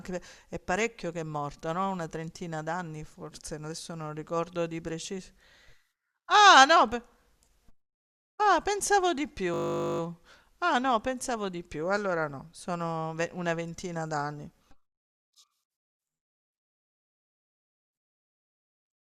anche per- è parecchio che è morto, no? Una trentina d'anni forse, adesso non ricordo di preciso. Ah, no, pe- ah, pensavo di più. Ah, no, pensavo di più. Allora no, sono ve- una ventina d'anni.